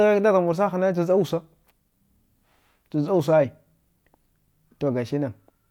dadaghmusana hne chazzaɗa wusa chazzaɗa wusa ai to